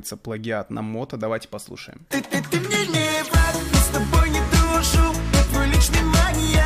плагиат на мото. Давайте послушаем. Ты, ты, ты мне не враг, с тобой не дружу. твой личный маньяк,